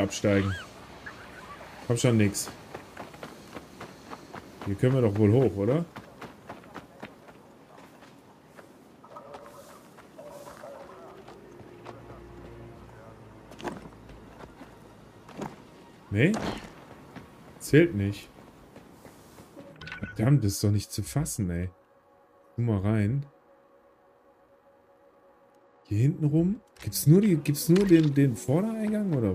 absteigen. Komm schon nix. Hier können wir doch wohl hoch, oder? Nee? Zählt nicht. Verdammt, das ist doch nicht zu fassen, ey. Guck mal rein. Hier hinten rum? Gibt's nur die, gibt's nur den, den Vordereingang oder